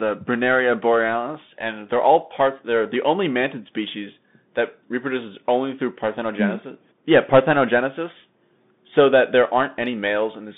the Brunneria borealis, and they're all part. They're the only mantid species that reproduces only through parthenogenesis. Mm. Yeah, parthenogenesis, so that there aren't any males in the